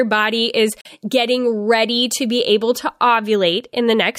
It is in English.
body is getting ready to be able to ovulate in the next